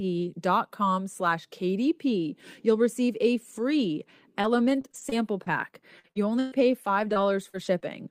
slash KDP, you'll receive a free Element sample pack. You only pay $5 for shipping.